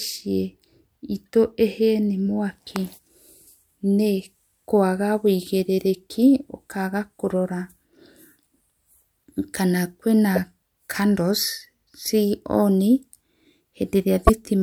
mĩciĩ ĩtũ ĩhĩe nĩ mwakĩ nĩ kũaga ũigĩrĩrĩke ũkaga kũrora kana kwĩna candles ci on hĩndĩ ĩrĩa thĩtĩma